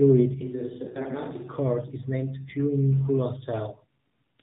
fluid in the spermatic cord is named 'funiculocele'.